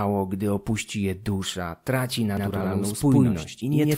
gdy opuści je dusza, traci naturalną spójność i nie